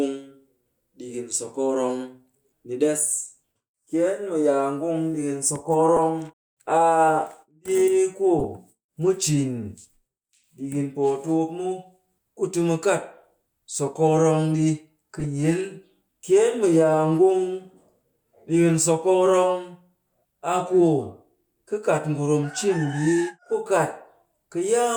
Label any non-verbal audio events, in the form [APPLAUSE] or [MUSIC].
ɗikin sokokorong, ni ɗess. Kyeen mu yaa ngung ɗikin sokokorong a mbii ku mu cin ɗikin pootukup mu ku ti mu kat sokokorong ɗi kɨ yil. Kyeen mu yaa ngung ɗikin sokokorong a ku ka kat ngurum cin [NOISE] mbii ku kat ka yaa